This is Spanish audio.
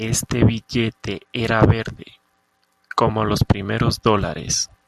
este billete era verde, como los primeros dólares.